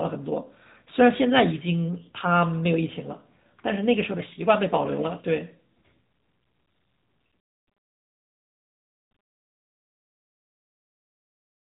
了很多。虽然现在已经它没有疫情了，但是那个时候的习惯被保留了。对，